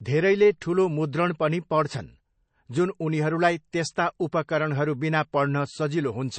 धेरैले ठुलो मुद्रण पनि पढ्छन्, जुन उनीहरूलाई त्यस्ता उपकरणहरू बिना पढ्न सजिलो हुन्छ।